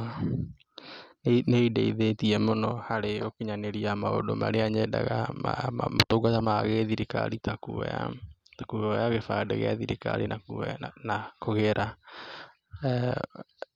nĩ indeithĩtie mũno harĩ gũkinyanĩria maũndũ marĩa nyendaga ma maũtungata ma gĩthirikari ta kũoya, ta kũoya gĩbandĩ gĩa thirikari na kũoya, na kũgĩra,